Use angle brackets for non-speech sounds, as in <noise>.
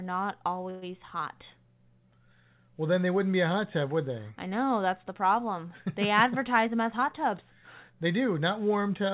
not always hot. Well, then they wouldn't be a hot tub, would they? I know, that's the problem. They <laughs> advertise them as hot tubs. They do, not warm